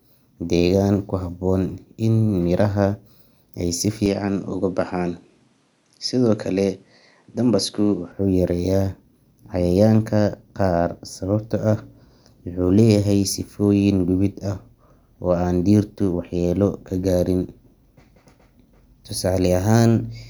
deegaan ku habboon in miraha ay si fiican ugu baxaan. Sidoo kale, dambasku wuxuu yareeyaa cayayaanka qaar sababtoo ah wuxuu leeyahay sifooyin gubid ah oo aan dhirtu waxyeelo ka gaarin. Tusaale ahaan,